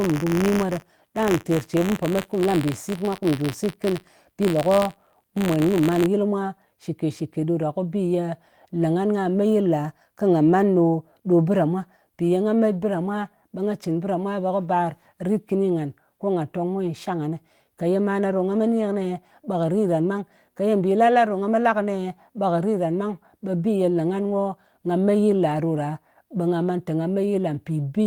ndu ni mwa ɗɨ. Nɗang ntèr ce mu po met la kɨ mbì sit mwa kù njù sit kɨnɨ. Bi le ko mu mwen kù man yɨl mwa shɨkèt-shɨket ɗo ɗa. Kɨ bi ye le ngan kà me yɨla kɨ nga man ɗo ɗo bɨ ɗa mwa. Mpi ye nga met bɨ ɗa mwa ɓe nga cɨn bɨ ɗa mwa ɓe kɨ bar rit kɨni ngan, ko nga ton ki shang nganɨ. Ka ye mana ɗo nga me ni kɨnie, ɓe kɨ ritɗan ɓang. Ka ye mbì la-la ɗo nga me la kɨnie, ɓe kɨ ritɗan ɓang. Ɓe bi ye le ngan ko nga met yɨla ɗo ɗa, ɓe nga man tè nga me yɨla mpì bi